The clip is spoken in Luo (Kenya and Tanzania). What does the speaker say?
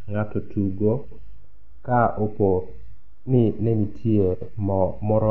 ng'ato tugo, ka opo ni ne nitie mo moro